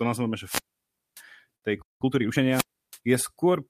to nazveme, že tej kultúry rušenia je skôr